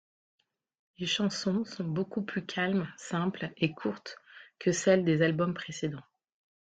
Les chansons sont beaucoup plus calmes, simples et courtes que celles des albums précédents.